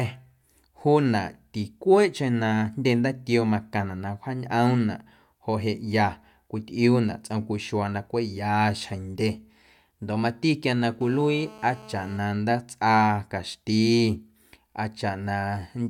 juunaꞌ ticueeꞌcheⁿ na jndye ndaatioo macaⁿnaꞌ na wjaañꞌoomnaꞌ joꞌ jeꞌ ya cwitꞌiuunaꞌ tsꞌom cwii xuaa na cweꞌ ya xjeⁿ ndye ndoꞌ quia na cwiluii aa chaꞌ na ndaatsꞌa caxti aa chaꞌ na